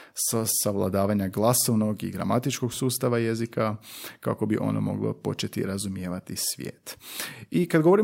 sa savladavanja glasovnog i gramatičnog gramatičkog sustava jezika kako bi ono moglo početi razumijevati svijet. I kad govorimo